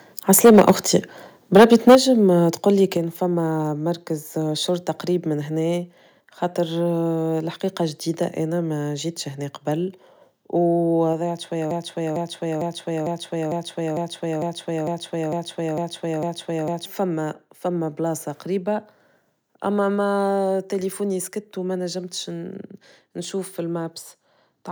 عسلامة أختي بربي تنجم تقولي كان فما مركز شرطة قريب من هنايا خاطر الحقيقة جديدة انا ما جيتش هنا قبل و ضيعت شوية فما فما بلاصة قريبة أما ما تيليفوني سكت وما نجمتش نشوف في المابس